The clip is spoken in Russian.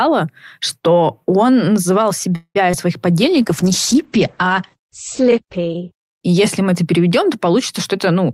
что он называл себя и своих подельников не хиппи, а... Слепи. И если мы это переведем, то получится, что это, ну,